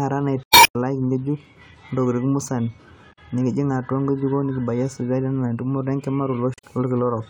elalai ngejuk oontokitin musan nekijing atua ngejuko nekibalunye esajati e iip etumoto enkima toloshon lolkila orok.